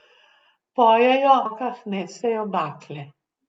Pojejo rokah nesejo bakle.